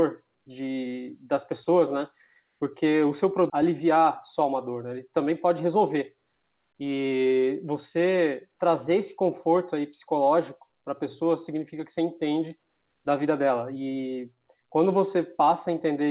de, das pessoas, né? Porque o seu produto, aliviar só uma dor, né? Ele também pode resolver. E você trazer esse conforto aí psicológico para a pessoa significa que você entende da vida dela. E quando você passa a entender